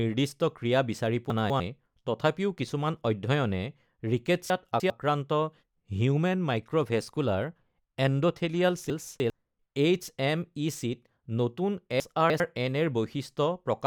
নিৰ্দিষ্ট ক্ৰিয়া বিচাৰি পোৱা নাই, তথাপিও কিছুমান অধ্য়য়নে ৰিকেটচিয়াত আক্ৰান্ত হিউমেন মাইক্ৰ’ভেছকুলাৰ এণ্ড’থেলিয়াল চেলছ (এইচ.এম.ই.চি.)ত নতুন এচ.আৰ.এন.এ.-ৰ বৈশিষ্ট্য প্ৰকাশ